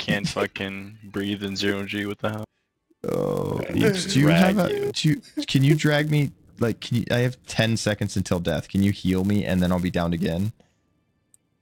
can't fucking breathe in zero G. What the hell? Do you have a, you. Do you, can you drag me? Like, can you, I have 10 seconds until death. Can you heal me and then I'll be down again?